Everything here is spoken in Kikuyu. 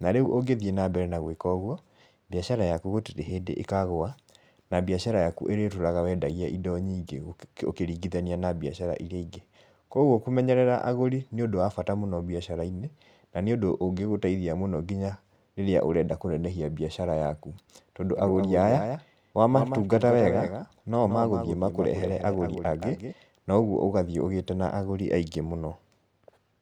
na rĩũ ũngĩthi na mbere na gwĩka ũguo biacara yaku gũtirĩ hĩndĩ ĩkagua na biacara yaku ĩgatũraga wendagia indo nyingĩ ũkĩringinathia na biacara ingĩ, kwoguo kũmenyerera agũri nĩũndũ wa bata mũno biacarainĩ na nĩũndũ ũngĩgũteithia mũno nginya rĩrĩa ũrenda kũnenehia biacara yaku tondũ agũrĩ aya wamatungata wega nĩo megũthiĩ makũrehere agũrĩ angĩ na ũguo ũgathi ũgĩte agũri aingĩ mũno.